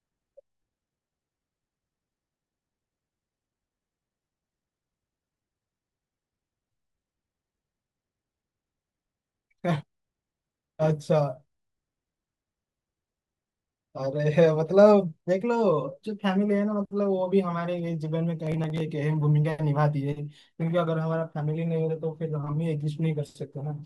अच्छा अरे मतलब देख लो जो फैमिली है ना मतलब वो भी हमारे ये जीवन में कहीं ना कहीं एक अहम भूमिका निभाती है क्योंकि अगर हमारा फैमिली नहीं होता तो फिर हम ही एग्जिस्ट नहीं कर सकते ना